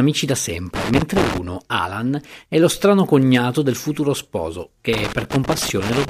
amici da sempre, mentre uno, Alan, è lo strano cognato del futuro sposo, che per compassione lo